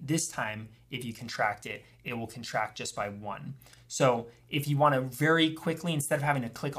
this time, if you contract it, it will contract just by one. So if you wanna very quickly, instead of having to click